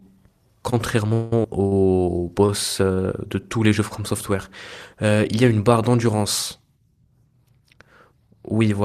contrairement au boss euh, de tous les jeux From Software. Euh, il y a une barre d'endurance. Oui,